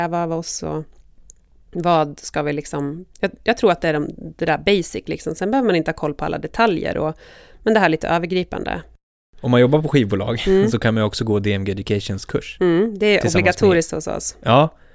kräva av oss och vad ska vi liksom... Jag, jag tror att det är de, det där basic, liksom. sen behöver man inte ha koll på alla detaljer, och, men det här lite övergripande. Om man jobbar på skivbolag mm. så kan man också gå DMG Educations kurs. Mm, det är obligatoriskt med, hos oss. Ja,